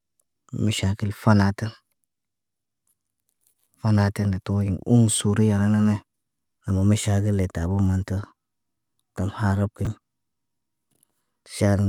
Miʃaakil fanatən, hana tən na tooyin uŋg suuriya hanane. Amə maʃaakil de tabo mantə. Tən harikiɲ ʃaan